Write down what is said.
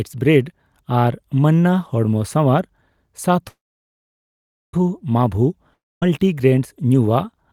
bread ᱟᱨ ᱢᱟᱱᱱᱟ ᱦᱚᱲᱢᱚ ᱥᱟᱣᱟᱨ ᱥᱟᱛᱷᱩ ᱢᱟᱵᱷᱩ ᱢᱟᱞᱴᱤᱜᱨᱮᱱᱰ ᱧᱩᱭᱟᱜ